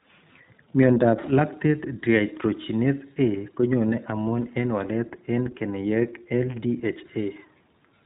Myondap lactate dehydrogenase A konyoone amun en walet en keneyeek LDHA.